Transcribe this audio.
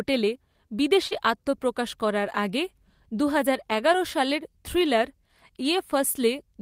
hotel' এ বিদেশী আত্মপ্রকাশ করার আগে, দুহাজার এগারো সালের থ্রিলার 'ইয়ে ফাসলে'